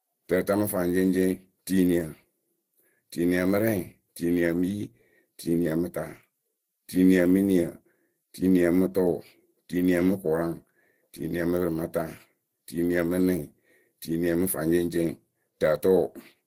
tǝta mɨ faŋceŋceŋ, tiniǝ, tiniǝ mɨ rɛŋ tiniǝ mɨ yi, tiniǝ mɨ ta, tiniǝ mɨ niǝ, tiniǝ mɨ tʊʊ, tiniǝ mɨ kʊraŋ, tiniǝ mɨ pǝrɩmata, tiniǝ mɨ nɛŋ, tiniǝ mɨ faŋceŋceŋ, tǝtʊʊ.